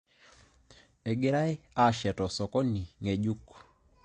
Egirai aashet osokoni ng'ejuk